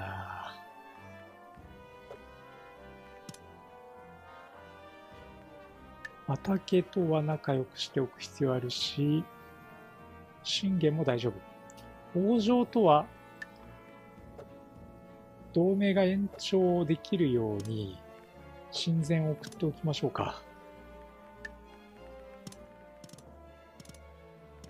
な畑とは仲良くしておく必要あるし、信玄も大丈夫。北条とは、同盟が延長できるように、親善を送っておきましょうか。